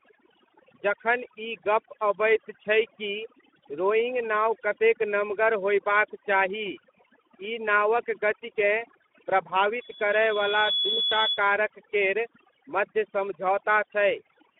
जखन ई गप अबैत छै कि रोइङ्ग नाव कतेक नमगर होयबाक चाही, ई नावक गतिकेँ प्रभावित करयवला दू टा कारक केर मध्य समझौता छै।